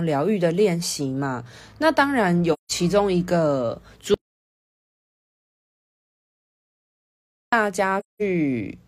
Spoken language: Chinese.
疗愈的练习嘛。那当然有其中一个主大家去